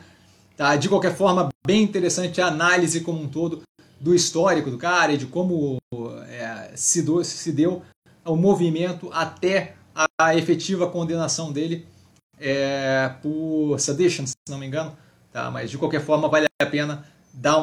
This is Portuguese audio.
Tá? De qualquer forma, bem interessante a análise como um todo do histórico do cara e de como é, se, do, se deu o movimento até a efetiva condenação dele é, por sedition, se não me engano. Tá? Mas de qualquer forma, vale a pena dar